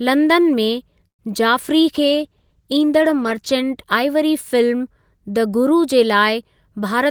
London में, जाफरी खे इंदड़ु Merchant Ivory film, the Guru जे लाइ भारत